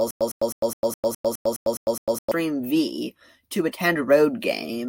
Gulfstream V-to attend road games.